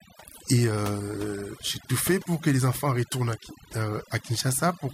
Et euh, j'ai tout fait pour que les enfants retournent à, euh, Kinshasa, pour